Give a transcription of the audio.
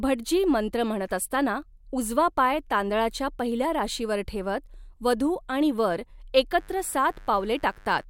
भटजी मंत्र म्हणत असताना उजवा पाय तांदळाच्या पहिल्या राशीवर ठेवत, वधू आणि वर एकत्र सात पावले टाकतात.